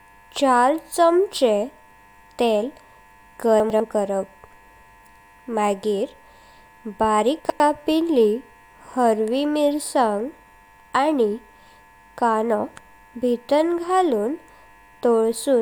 चार चामचे तेल गरम कारप मगिर बारीक कापिल्लि हरवी मिर्सांग आनी कांदे भितां घालून तळसून